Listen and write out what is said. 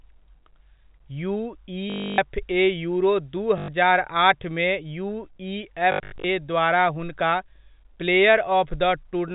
UEFA Euro दू हजार आठमे युइएफए द्वारा हुनका प्लेयर ऑफ द